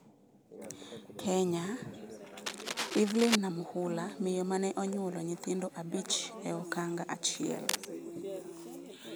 Kenya: Evelyn Namukhula, miyo mane onyuolo nyithindo abich e okang' achiel